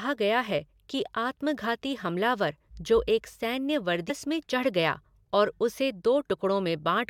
गया है कि आत्मघाती हमलावर, जो एक सैन्य वर्दी बस में चढ़ गया और उसे दो टुकड़ों में बाँट